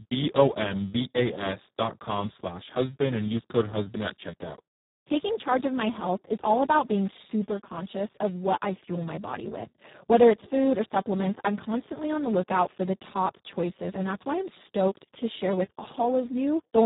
B-O-M-B-A-S dot com slash husband and use code husband at checkout. Taking charge of my health is all about being super conscious of what I fuel my body with. Whether it's food or supplements, I'm constantly on the lookout for the top choices, and that's why I'm stoked to share with all of you